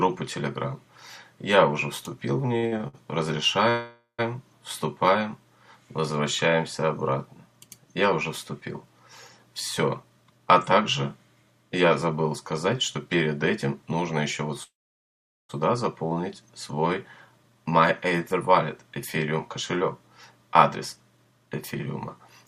группу Телеграм. Я уже вступил в нее, разрешаем, вступаем, возвращаемся обратно. Я уже вступил. Все. А также я забыл сказать, что перед этим нужно еще вот сюда заполнить свой MyAether Wallet, Ethereum кошелек, адрес Ethereum.